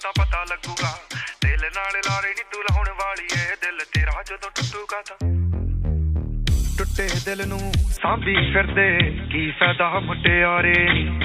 ਤਾਂ ਪਤਾ ਲੱਗੂਗਾ ਦਿਲ ਨਾਲ ਲਾਰੇ ਨੀ ਤੂੰ ਲਾਉਣ ਵਾਲੀ ਇਹ ਦਿਲ ਤੇਰਾ ਜਦੋਂ ਟੁੱਟੂਗਾ ਤਾਂ ਟੁੱਟੇ ਦਿਲ ਨੂੰ ਸਾਂਭੀ ਫਿਰਦੇ ਕੀ ਫਾਇਦਾ ਮੁਟਿਆਰੇ ਨੀ